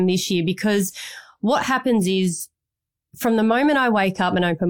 this year because what happens is from the moment I wake up and open